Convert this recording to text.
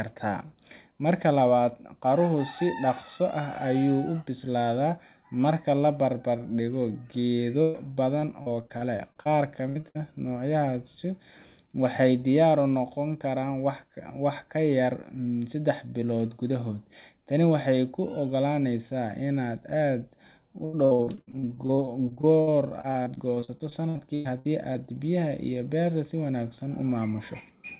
kartaa. Marka labaad, qaruhu si dhakhso ah ayuu u bislaadaa marka la barbar dhigo geedo badan oo kale. Qaar ka mid ah noocyadiisu waxay diyaar u noqdaan wax ka yar sedax bilood gudahood. Tani waxay kuu ogolaanaysaa in aad dhowr goor ka goosato sanadkii haddii aad biyaha iyo beerta si wanaagsan u maamusho.